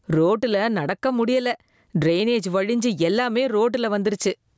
ரோட்டுல நடக்க முடியல, டிரைனேஜ் வழிஞ்சு எல்லாமே ரோட்டுல வந்திருச்சு.